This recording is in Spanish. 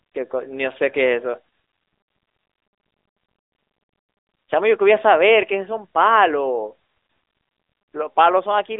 Que co- no sé qué es eso. Chamo, yo quería saber qué es un palo. Los palos son aquí